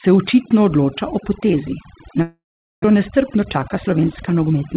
se očitno odloča o potezi, nestrpno čaka slovenska nogometna